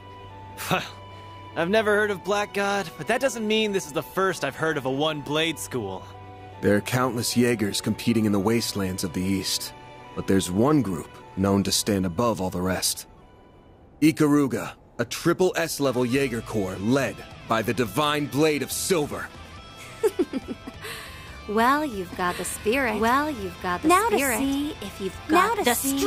I've never heard of Black God, but that doesn't mean this is the first I've heard of a One Blade School. There are countless Jaegers competing in the wastelands of the East, but there's one group known to stand above all the rest. Ikaruga, a triple S-level Jaeger Corps led by the Divine Blade of Silver. well, you've got the spirit. Now to see if you've got the strength!